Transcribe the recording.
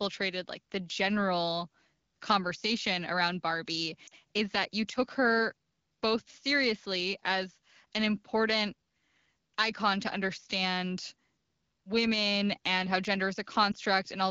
infiltrated like the general conversation around Barbie, is that you took her both seriously as an important icon to understand women and how gender is a construct and all